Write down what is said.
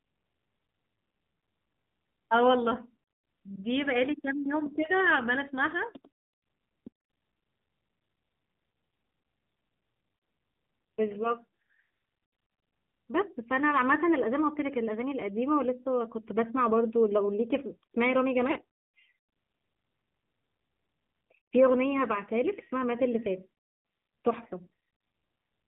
اه والله دي بقالي كام يوم كده عمالة اسمعها بالظبط بس فانا عامه الأ- زي ما قلت لك الاغاني القديمه ولسه كنت بسمع برضو لو ليكي في- تسمعي رامي جمال في اغنيه هبعتها لك اسمها مات اللي فات تحفه